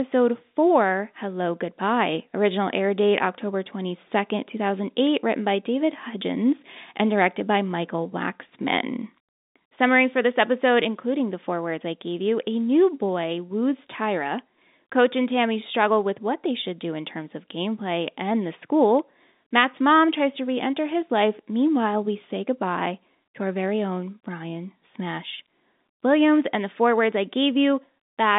episode four, Hello Goodbye. Original air date October 22nd, 2008, written by David Hudgens and directed by Michael Waxman. Summary for this episode, including the four words I gave you a new boy woos Tyra. Coach and Tammy struggle with what they should do in terms of gameplay and the school. Matt's mom tries to re enter his life. Meanwhile, we say goodbye to our very own Brian Smash Williams, and the four words I gave you battle,